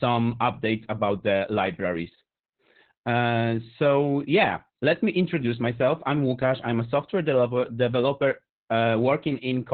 some updates about the libraries. Uh, so yeah, let me introduce myself. I'm Łukasz. I'm a software developer, developer uh, working in